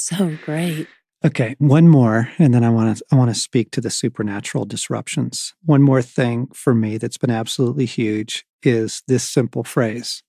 so great. Okay, one more, and then I want to I want to speak to the supernatural disruptions. One more thing for me that's been absolutely huge is this simple phrase: